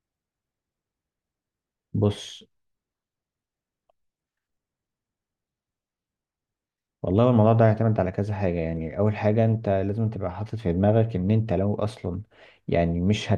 بص والله الموضوع ده يعتمد على كذا حاجة يعني اول حاجة انت لازم تبقى حاطط في دماغك ان انت لو اصلا يعني مش